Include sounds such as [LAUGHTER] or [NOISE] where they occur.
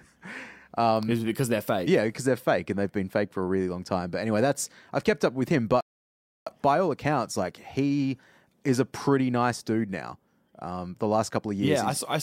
[LAUGHS] Um, because they're fake. Yeah, because they're fake and they've been fake for a really long time. But anyway, that's I've kept up with him. But by all accounts, like he is a pretty nice dude now. Um, the last couple of years, yeah, I, I,